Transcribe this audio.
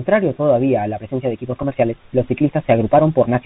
Contrario todavía a la presencia de equipos comerciales, los ciclistas se agruparon por